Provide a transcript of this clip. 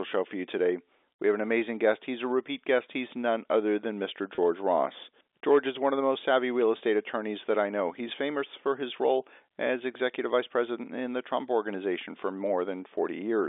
show for you today. We have an amazing guest. He's a repeat guest. He's none other than Mr. George Ross. George is one of the most savvy real estate attorneys that I know. He's famous for his role as executive vice president in the Trump Organization for more than 40 years.